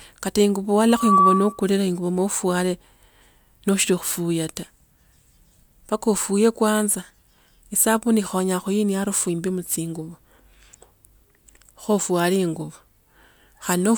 kata ingu walolakho inguvo nokulie inguvo nofwale noshiri khufuga ta. Mpaka ofuye kwanza savuni yikhonya khuinia harufu yimbimutsingwa kho ofwale inguvo khandi